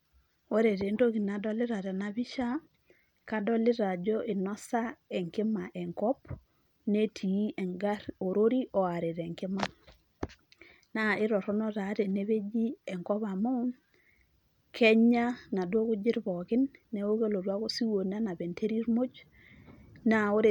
Ore tentoki nadolita tenapisha, kadolita ajo inosa enkima enkop, netii orori orita enkima. Na itorrono taa tenepeji enkop amu, kenya naduo kujit pookin, neku kelotu ake osiwuo nenap enterit moj, naa ore